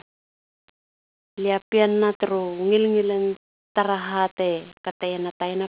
lia pien na turu ngilngilin tara hate kayena tayina